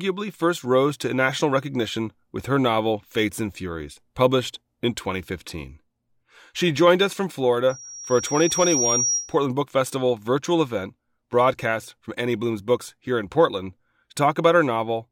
arguably first rose to national recognition with her novel Fates and Furies, published in 2015. She joined us from Florida for a 2021 Portland Book Festival virtual event broadcast from Annie Bloom's Books here in Portland to talk about her novel,